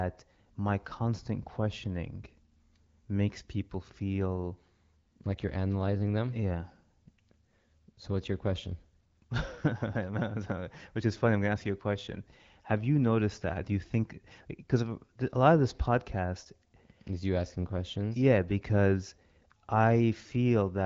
that my constant questioning makes people feel like you're analyzing them. Yeah. So what's your question? Which is funny. I'm gonna ask you a question. Have you noticed that? Do you think because a lot of this podcast is you asking questions? Yeah, because I feel